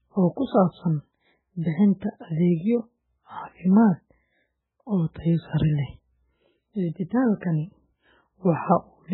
oo ku saabsan bixinta adeegyo caafimaad oo tayo sare leh. Isbitaalkani waxa uu